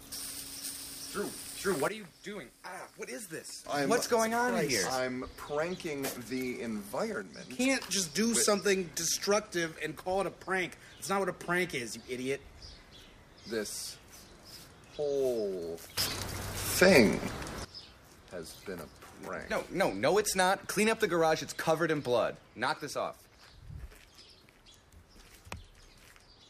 Drew, Drew, what are you doing? Ah, what is this? I'm, What's going on Christ. here? I'm pranking the environment. You can't just do with... something destructive and call it a prank. It's not what a prank is, you idiot. This whole thing has been a prank. No, no, no, it's not. Clean up the garage. It's covered in blood. Knock this off.